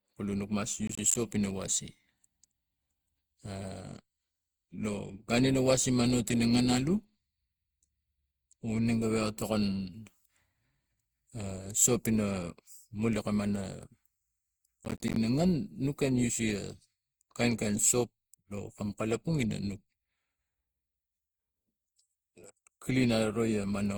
Kolo nuk mas use a sop ina wase kare ina wasim alu ting ngan alu vinimga we na tokon a sop ina molak aman otinga ngan nok ka use o kain kain sop lo kam kalapang ina nuk klin aroi am mana